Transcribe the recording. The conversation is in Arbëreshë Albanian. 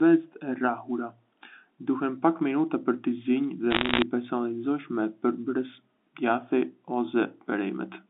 vezët e rrahura. Duhen pak minuta për t’i zinj dhe mund t’i personalizosh me përbërës djathi ose perimet.